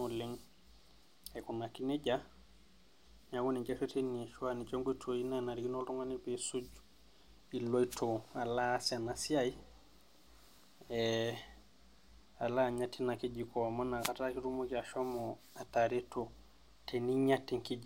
oleng aikunaki nejia , niaku ninche rereni ashu ninche nkoitoi nanarikino oltungani pisuj iloito alo aas ena siai ee alo anya tina kijiko amu inakata ake itumoki ashomo atareto teninyia tenkijiko.